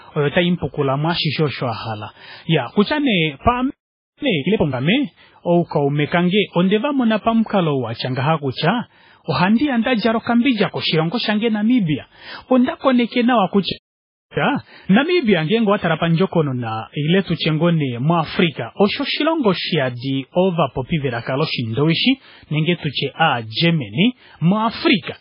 oyo taimupukulula ashishe osho ahala iyaa okutya nee kwaame ile paungame ookaume kange ondevamona pamukalo watya ngaha kutya ohandiya dadjala okambidja koshilongo shange namibia onda koneka nawa kutya namibia ngenge owatale pandjokonona ile tutye ngoo nee mu africa osho oshilongo osho oshilongo shiyadi ovapopi velaka loshindowishi nenge tutye aa germany mu africa